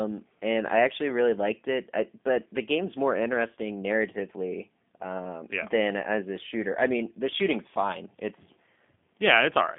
Um, and I actually really liked it. I, but the game's more interesting narratively um, yeah. than as a shooter. I mean, the shooting's fine. It's yeah, it's all right.